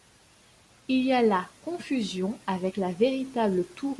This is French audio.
Il y a là confusion avec la véritable tour